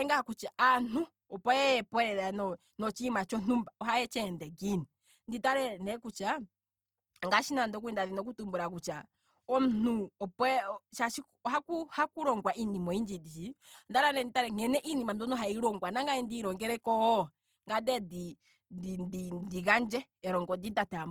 kutya aantu opo ye yepo notshiima tshontumba, ohaye tshi ende ngiini, ndi tale ne kutya, ngaashi nda dhina okutumbula kutya omuntu ohaku longwa iinima oyindji nditshi, ondala ne nditale nkene iinima mbyono hayi longwa. nangaye ndii longeleko wo, ngaa ndee ndi- ndi- ndi gandje elongo ndi nda